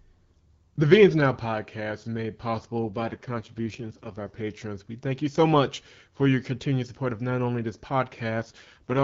The VNs Now podcast is made possible by the contributions of our patrons. We thank you so much for your continued support of not only this podcast, but